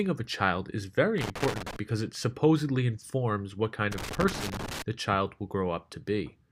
of a child is very important because it supposedly informs what kind of person the child will grow up to be.